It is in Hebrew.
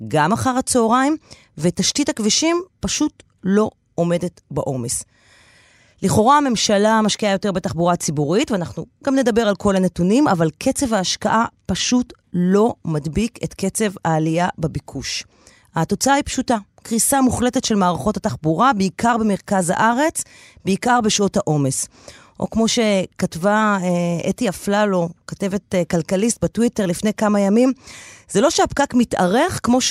גם אחר הצהריים, ותשתית הכבישים פשוט לא עומדת בעומס. לכאורה הממשלה משקיעה יותר בתחבורה הציבורית, ואנחנו גם נדבר על כל הנתונים, אבל קצב ההשקעה פשוט לא מדביק את קצב העלייה בביקוש. התוצאה היא פשוטה. קריסה מוחלטת של מערכות התחבורה, בעיקר במרכז הארץ, בעיקר בשעות העומס. או כמו שכתבה אה, אתי אפללו, כתבת אה, כלכליסט בטוויטר לפני כמה ימים, זה לא שהפקק מתארך כמו